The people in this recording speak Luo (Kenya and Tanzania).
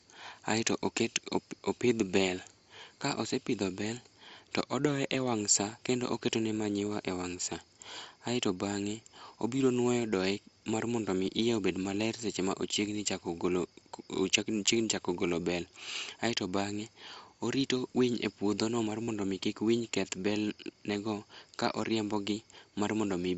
aeto opidh bel. Ka osepidho bel to odoye e wang' sa kendo oketone manyiwa e wang' sa, aeto bang'e obiro nwoyo doye mar mondo omi iye obed maler seche ma ochiegni chako golo bel. Aeto bang'e orito winy e puodhono mar mondo omi kik winy keth belne go ka oriembogi mar mondo omi